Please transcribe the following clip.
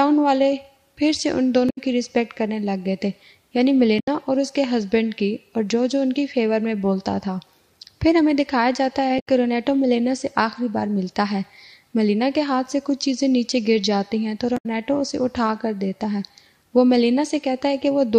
town वाले फिर से उन दोनों की रिस्पेक्ट करने लग गए थे यानी मिलेना और उसके हस्बैंड की और जो जो उनकी फेवर में बोलता था फिर हमें दिखाया जाता है कि रोनेटो मलिना से आखिरी बार मिलता है मलिना के हाथ से कुछ चीज़ें नीचे गिर जाती हैं तो रोनेटो उसे उठा कर देता है वो मलिना से कहता है कि वो